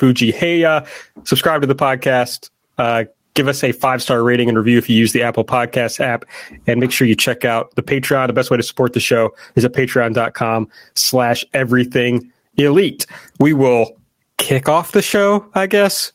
Fuji Heya. Subscribe to the podcast. Uh, Give us a five star rating and review if you use the Apple Podcast app. And make sure you check out the Patreon. The best way to support the show is at patreon.com slash everything elite. We will kick off the show, I guess,